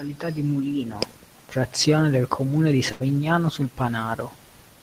località di Mulino, frazione del comune di Savignano sul Panaro.